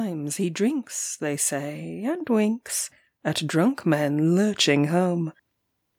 times he drinks, they say, and winks At drunk men lurching home.